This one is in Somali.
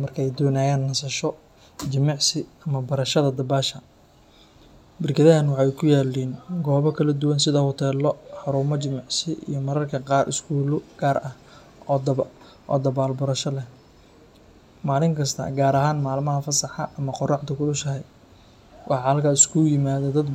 marka ay doonayan inay nastan nasho, jimiicsi iyo barshada dabsaha. Barakadahan waxay kuyalin gooba kala duwan sida Hoteelo, xaruma jimicsi mararka qaar Skuula qaar o dabal barasha leeh manin kasta gar ahan malmaha fasaxa o oraxda kulushahay waxa halkas isugu imada dad